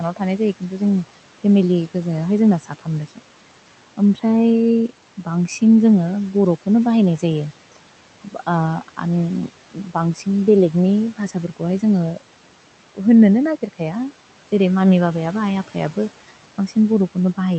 वथने जै किन्तु जुन्ग् फमिलि गजहए जुन्ग् न सथम्लुस। अम्प्रए बन्सिन् जुन्ग् बोरोकुनु बहि ने जैयो। अन् बन्सिन् बेलेग्नि बसबुर्को वहि जुन्ग् हुननन किर्कय। जेरे ममि बबय ब अय पय ब बन्सिन् बोरोकुनु बहि